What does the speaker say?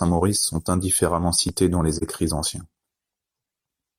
Saint-Maurice sont indifféremment cités dans les écrits anciens.